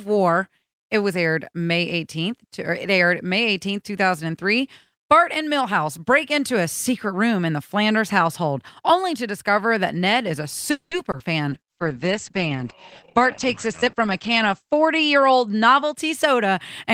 War, it was aired May 18th, to, it aired May 18th, 2003. Bart and Milhouse break into a secret room in the Flanders household, only to discover that Ned is a super fan for this band. Bart oh takes a God. sip from a can of 40 year old novelty soda and